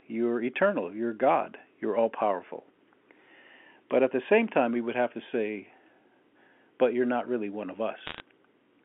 You're eternal. You're God. You're all powerful. But at the same time, we would have to say, but you're not really one of us.